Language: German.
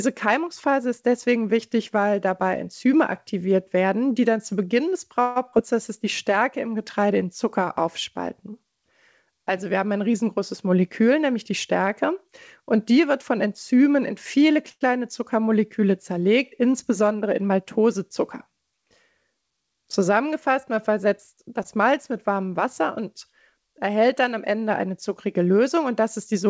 diese Keimungsphase ist deswegen wichtig, weil dabei Enzyme aktiviert werden, die dann zu Beginn des Brauprozesses die Stärke im Getreide in Zucker aufspalten. Also wir haben ein riesengroßes Molekül, nämlich die Stärke, und die wird von Enzymen in viele kleine Zuckermoleküle zerlegt, insbesondere in Maltosezucker. Zusammengefasst, man versetzt das Malz mit warmem Wasser und erhält dann am Ende eine zuckrige Lösung und das ist die